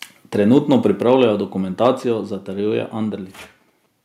Trenutno pripravljajo dokumentacijo, zatrjuje Anderlič.